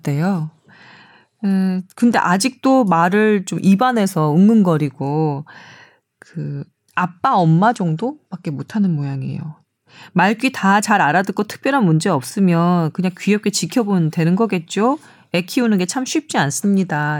늦었대요. 음, 근데 아직도 말을 좀 입안에서 웅웅거리고 그 아빠 엄마 정도밖에 못하는 모양이에요. 말귀 다 잘 알아듣고 특별한 문제 없으면 그냥 귀엽게 지켜보면 되는 거겠죠? 애 키우는 게 참 쉽지 않습니다.